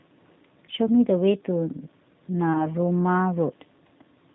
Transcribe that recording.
show me the way to Narooma Road